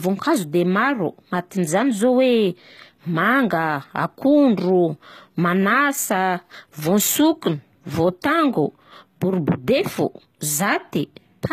vônkazo de maro, agnatiny zany zô hoe: manga, akondro, manasa, voasokona, voatango, borobodefo, zaty,